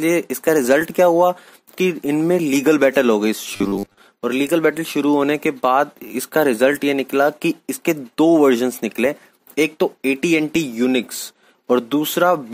इसलिए इसका रिजल्ट क्या हुआ कि इनमें लीगल बैटल हो गई शुरू और लीगल बैटल शुरू होने के बाद इसका रिजल्ट ये निकला कि इसके दो वर्जन्स निकले एक तो A T and T Unix और दूसरा